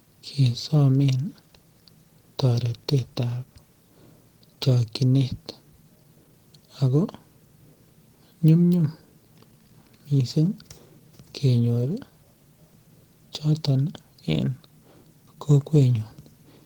kesomen toretetab chokchinet ago nyumnyum mising kenyor choton en kokwenyun.